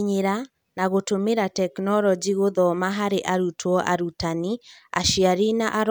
gũkinyĩra na gũtũmĩra tekinoronjĩ gũthoma harĩ arutwo, arutani, aciari na